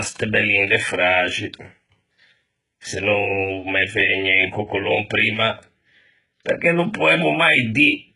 ste bellin de fraxi, se no me vëgne un coccolon primma, perché no poemmo mai dî